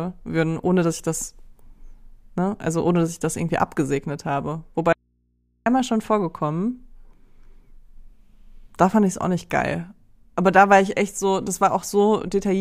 würden, ohne dass ich das, ne, also ohne dass ich das irgendwie abgesegnet habe. Wobei, einmal schon vorgekommen. Da fand ich es auch nicht geil. Aber da war ich echt so, das war auch so